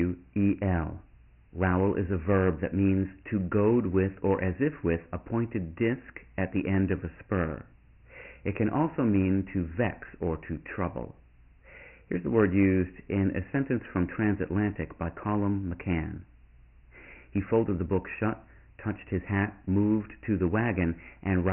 E L. Rowel is a verb that means to goad with or as if with a pointed disc at the end of a spur. It can also mean to vex or to trouble. Here's the word used in a sentence from Transatlantic by Colum McCann. He folded the book shut touched his hat, moved to the wagon, and